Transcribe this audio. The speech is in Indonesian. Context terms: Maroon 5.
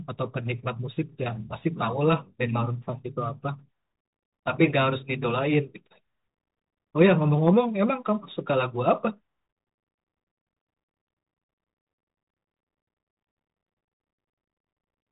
atau penikmat musik yang pasti tahu lah band Maroon 5 itu apa, tapi nggak harus ngidolain gitu. Oh ya ngomong-ngomong, emang kamu suka lagu apa?